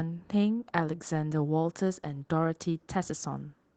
Heng Alexander Wolters and Dorothy Tessensohn